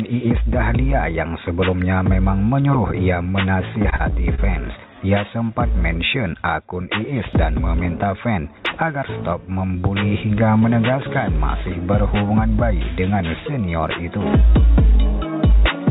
Iis Dahlia yang sebelumnya memang menyuruh ia menasihati fans. Ia sempat mention akun Iis dan meminta fans agar stop membuli hingga menegaskan masih berhubungan baik dengan senior itu.